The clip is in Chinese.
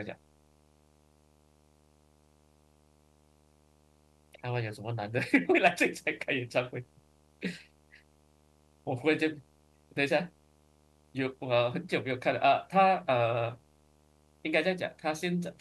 讲，台湾有什么男的 会来这里才开演唱会？我忽然间，等一下，有我很久没有看了啊，他呃，应该这样讲，他现在